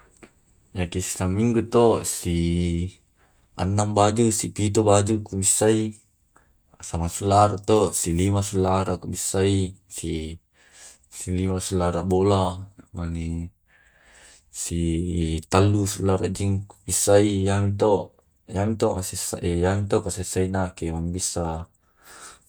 yake saminggu to si enam baju si pitu baju ku bissai, asama sulara to silima sulara ku bissai. Si si lima sulara bola, mani si tallu sulara jing kupisai yangto, yamto masasa e yamto kasasaina keman pisa